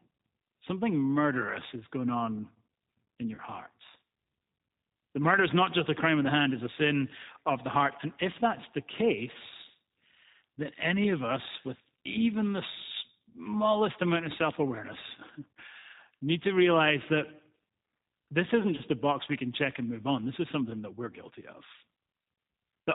something murderous is going on in your heart. The murder is not just a crime of the hand, it's a sin of the heart. And if that's the case, then any of us with even the smallest amount of self awareness need to realize that this isn't just a box we can check and move on. This is something that we're guilty of. That